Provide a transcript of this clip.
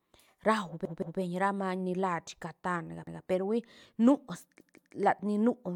rau beñ ra maiñ nila chicatán ga per hui nu latní nu